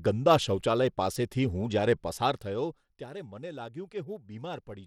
ગંદા શૌચાલય પાસેથી હું જ્યારે પસાર થયો ત્યારે મને લાગ્યું કે હું બીમાર પડી